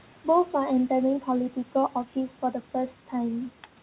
both are entering Political Office for the first time